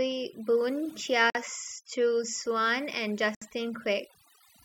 Boon Chia Choo Suan and Justin Quek